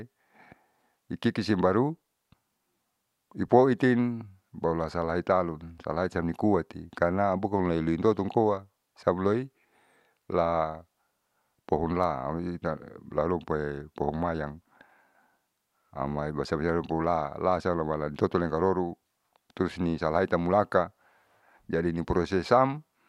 ikisim baru ipoitin baru lasahalitau salahaitiam nikuati. Karna bukan mulai litotonkoa sabloi la pohon la amuitan lalopoe pohon mayan amai la totulen karoro trus ni salahaitamulaka jadi ni prosesam